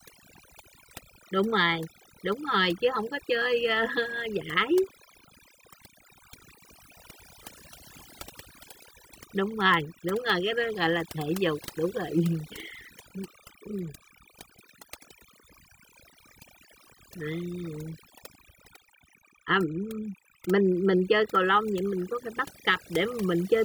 đúng rồi đúng rồi chứ không có chơi ờ, giải đúng rồi đúng rồi cái đó gọi là thể dục đúng rồi À, à, m- mình mình chơi cầu lông vậy mình có phải bắt cặp để mà mình chơi